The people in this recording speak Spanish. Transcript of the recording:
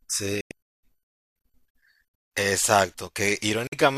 Sí. Exacto, que irónicamente